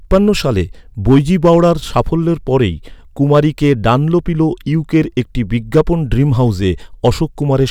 তিপ্পান্ন সালে, বৈজু বাওরার সাফল্যের পরপরই, কুমারীকে ডানলোপিলো ইউকের একটি বিজ্ঞাপন ড্রিম হাউসে অশোক কুমারের